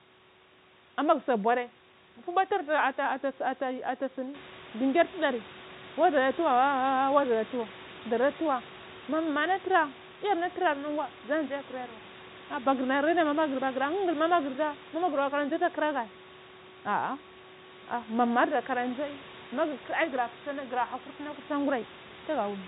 oma gu sa bwanai magwatar ngir tidari wazada tuwa tarda tuwa mamana tuwa iyurna trar nur ng weh aanzi ato kurar wai ba gurna ngul ngul mama gur iha mamagu dza mama gur atora nziato kra geh ah ah ma mar dza kura nzai ai gra hakur krsan gurai.